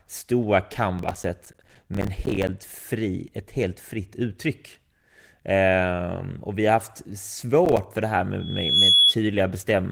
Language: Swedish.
stora canvaset med en helt fri, ett helt fritt uttryck. Um, och vi har haft svårt för det här med, med, med tydliga bestämmelser,